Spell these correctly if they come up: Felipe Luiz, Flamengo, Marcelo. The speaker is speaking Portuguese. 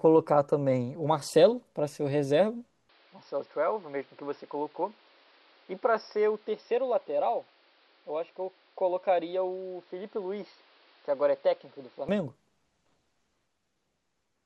colocar também o Marcelo para ser o reserva, Marcelo 12, o mesmo que você colocou. E para ser o terceiro lateral, eu acho que eu colocaria o Felipe Luiz, que agora é técnico do Flamengo.